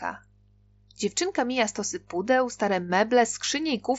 Dziewczynka mija stosy pudeł, stare meble, skrzynie i kufry